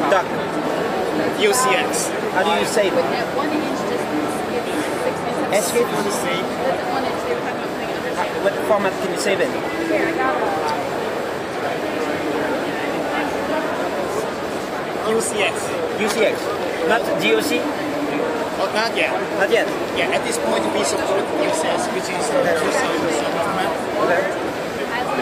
doc. UCX. How do you save it? At one inch distance, it's 60 save. Uh, what format can you save it? Here, I got UCX. UCX. Not DOC? Well, not yet. Not yet. Yeah, at this point we support UCS, which is the okay. format. Okay.